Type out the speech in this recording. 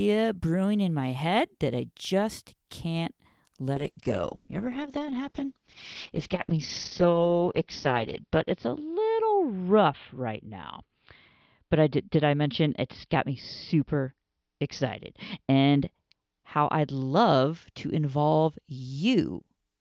brewing in my head that I just can't let it go. You ever have that happen? It's got me so excited, but it's a little rough right now. But I did, did I mention it's got me super excited and how I'd love to involve you